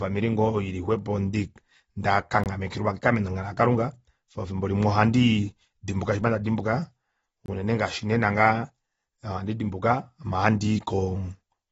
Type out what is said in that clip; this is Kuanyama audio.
mofamili ngoo ili xwepo ndakanghamenekelwa kekanghameno lakalunga omafimbo amwe ohandi dimbuka shima ndadimbuka unene ngaashi nena ngaha ame ohandii kongeleka